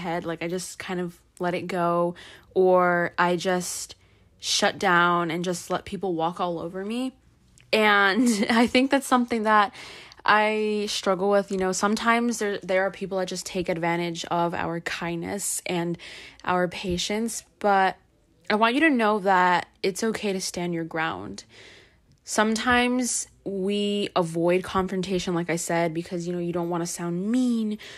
head like I just kind of let it go or I just shut down and just let people walk all over me. And I think that's something that I struggle with, you know, sometimes there there are people that just take advantage of our kindness and our patience, but I want you to know that it's okay to stand your ground. Sometimes we avoid confrontation like I said because you know you don't want to sound mean